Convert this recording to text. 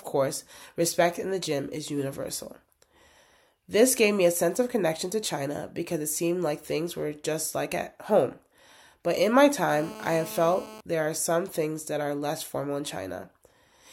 course, respect in the gym is universal. This gave me a sense of connection to China because it seemed like things were just like at home. But in my time, I have felt there are some things that are less formal in China.